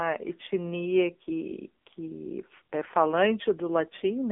etnia que, que é falante do latim,